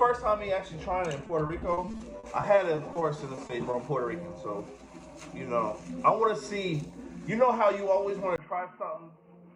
first time me actually trying it in Puerto Rico. I had it, of course, in the state, but I'm Puerto Rican, so you know, I want to see. You know how you always want to try something.